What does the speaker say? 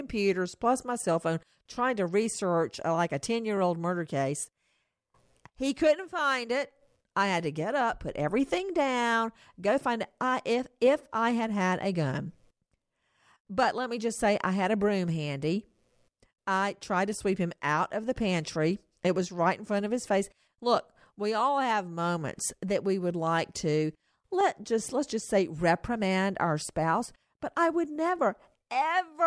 computers plus my cell phone trying to research uh, like a 10 year old murder case. He couldn't find it. I had to get up, put everything down, go find it. I, if, if I had had a gun. But let me just say, I had a broom handy. I tried to sweep him out of the pantry. It was right in front of his face. Look, we all have moments that we would like to let just let's just say reprimand our spouse, but I would never ever